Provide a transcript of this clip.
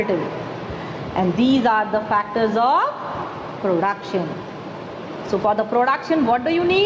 and these are the factors of production. So for the production what do you need?